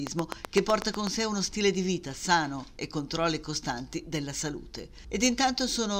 che porta con sé uno stile di vita sano e controlli costanti della salute. Ed intanto sono